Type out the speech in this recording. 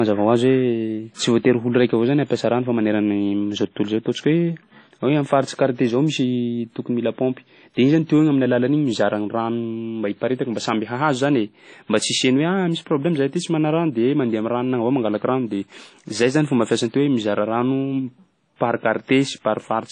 mazava hoazy hoe tsy voatery ho olo raiky avao zany hampiasa rano fa maneran'ny zao tontolo zao ataontsika hoe hoe am'faritsy quartier zao misy tokony mila paompy. De iny zany tuyau iny amin'ny alalan'igny mizara gny rano mba hiparitaky mba samby hahazo zany e mba tsy hisian'ny hoe: aah! Misy problème zahay aty tsy mana rano de mandeha am'ranonay avao mangalaky rano de zay zany fomba fiasan'ny tuyau mizara rano par quartier sy par faritsy.